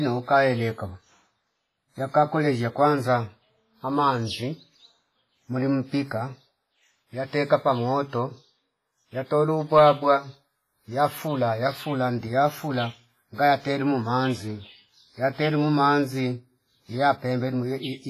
vino ukayaleka yaka kole cha kwanza amanzi muli mpika vyateka pamoto yatolu ubwabwa iyafula yafula ndiyafula ngaya teru mumanzi yateru mumanzi iyapembe muye